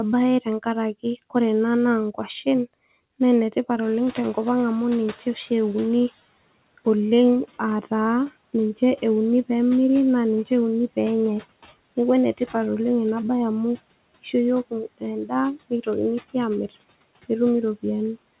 baye tenkaraki ore ena naa nkuashen, naa enetipat oleng' tenkop ang'amu ninche oshi euni oleng' aa taa ninche euni pee emiri naa ninche euni pee enyai neeku enetipat oleng' enabaye amu eshukoki endaa nitokini sii aamirr pee etumi iropiyiani.